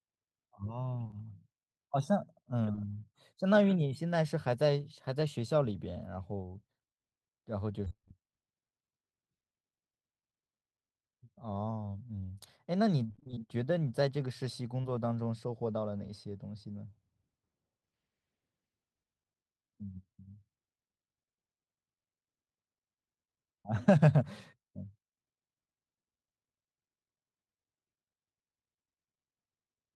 哦好像嗯，相当于你现在是还在还在学校里边，然后然后就是哦，嗯，哎，那你你觉得你在这个实习工作当中收获到了哪些东西呢？嗯